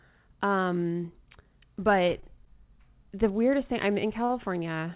um, but the weirdest thing, I'm in California,